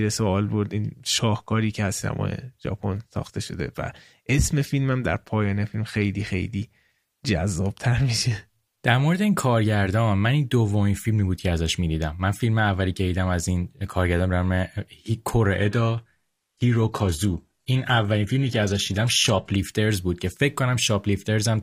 سوال برد این شاهکاری که از ژاپن ساخته شده و اسم فیلمم در پایان فیلم خیلی خیلی جذابتر میشه در مورد این کارگردان من این دومین فیلمی بود که ازش میدیدم من فیلم اولی که دیدم از این کارگردان برم هیکور ادا هیرو کازو این اولین فیلمی که ازش دیدم شاپلیفترز بود که فکر کنم شاپلیفترز هم